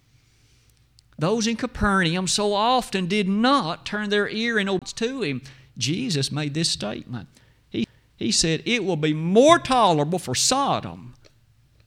Those in Capernaum so often did not turn their ear in obedient to Him. Jesus made this statement He said, It will be more tolerable for Sodom